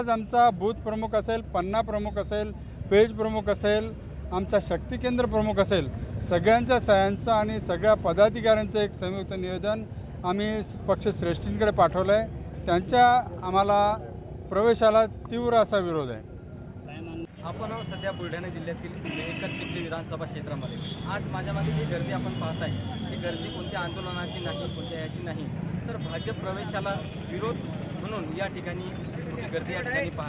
आज आमचा बूथ प्रमुख असेल पन्ना प्रमुख असेल पेज प्रमुख असेल आमचा शक्ती केंद्र प्रमुख असेल सगळ्यांच्या सह्यांचं आणि सगळ्या पदाधिकाऱ्यांचं एक संयुक्त निवेदन आम्ही पक्षश्रेष्ठींकडे पाठवलं आहे त्यांच्या आम्हाला प्रवेशाला तीव्र असा विरोध आहे आपण सध्या बुलढाणा जिल्ह्यातील एकच चिखली विधानसभा क्षेत्रामध्ये आज माझ्यामध्ये जी गर्दी आपण पाहत आहे ती गर्दी कोणत्या आंदोलनाची नाही कोणत्या याची नाही तर भाजप प्रवेशाला विरोध म्हणून या ठिकाणी गर्दी या ठिकाणी